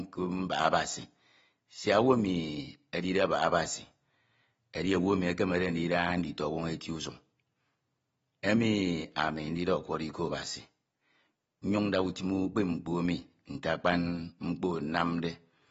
ke mbak Abasi siak owu ami edide abak Abasi edi owu emi ekemede ndida nditoñwọñ eti usuñ, emi ami ndide ọkunro lko Abasi, nnyiñ nda utim ukpep mkpo enai nte akpan mkpo nnamde